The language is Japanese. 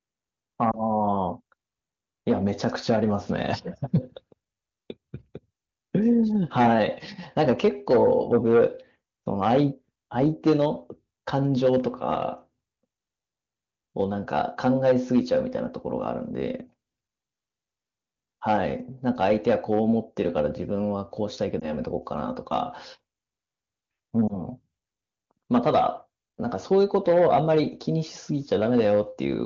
ああ、いや、めちゃくちゃありますね。はい。なんか結構僕、その相、相手の感情とかをなんか考えすぎちゃうみたいなところがあるんで、はい。なんか相手はこう思ってるから自分はこうしたいけめとこうかなとか、うん。まあただ、なんかそういうことをあんまり気にしすぎちゃダメだよっていう